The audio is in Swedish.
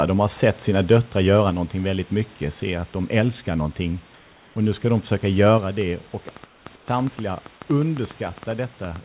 De har sett sina döttrar göra någonting väldigt mycket, se att de älskar någonting. Och nu ska de försöka göra det och samtliga underskattar detta